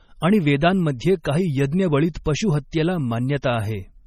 आणि वेदांमध्ये काही यज्ञबळीत पशु हत्येला मान्यता आहे.